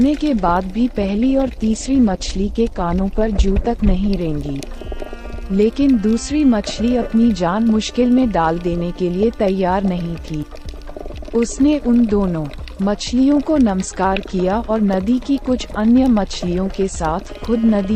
के बाद भी पहली और तीसरी मछली के कानों पर जू तक नहीं रेंगी लेकिन दूसरी मछली अपनी जान मुश्किल में डाल देने के लिए तैयार नहीं थी उसने उन दोनों मछलियों को नमस्कार किया और नदी की कुछ अन्य मछलियों के साथ खुद नदी